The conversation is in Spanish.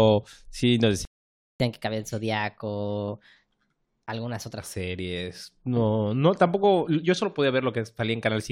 sí nos decían que cabía el Zodíaco, algunas otras series. No, no, tampoco, yo solo podía ver lo que salía en Canal